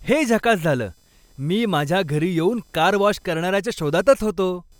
हे झकास झालं! मी माझ्या घरी येऊन कार वॉश करणाऱ्याच्या शोधातच होतो.